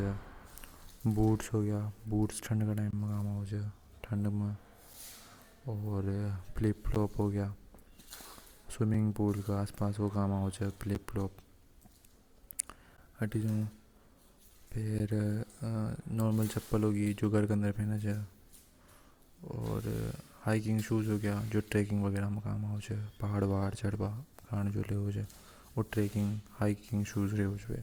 छ बूट्स होगया बूट्स ठंड के टाइम कम आवे छ ठंड में ओर फ्लिप फ्लॉप होगया स्विमिंग पूल के आस पास च फ्लिप फ्लॉप फेर नॉर्मल चप्पल होगी जो घर के अंदर पहने च ओर हाइजीन शूज रेवे च जो पहाड़ वाहड चढ़ावा कंजे।